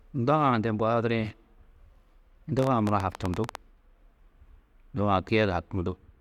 Doga-ã de mbo hadirĩ, doga-ã muro haktundú, doga-ã kiyedi haktundú.